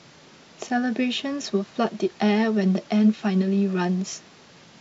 celebrations will flood the air when the end finally runs